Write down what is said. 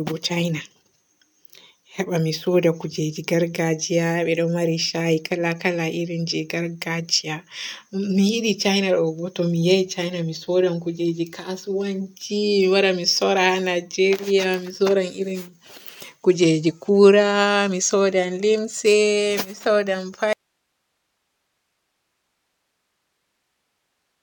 China heba mi sooda kujeji gargajiya beɗo mari shayi kala kala iri je gargajiya. Mi yiɗi China ɗo bo to mi yehi China mi soodan kujeji kasuwanci mi wara mi soora haa Nigeria. Mi soodan iri kujeji koola, mi soodan limse, mi soodan pade,